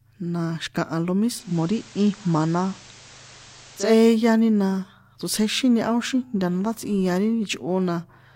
naa xi̱kaha lo mismo ri ijma̱ na, tsꞌeyani na, tsotsjexíni a ó xíjnta ndá tsꞌia ri chꞌo na,